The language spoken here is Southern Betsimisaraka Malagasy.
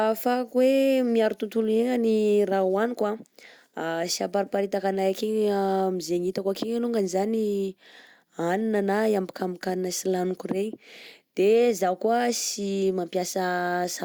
Afahako hoe miaro tontolo iegnana ny raha hoaniko a tsy apariparitakanay akegny a amin'ny zegny hitako akegny alongany zany hanina na ambikambin-kanina tsy laniko regny, de zaho koà tsy mampiasa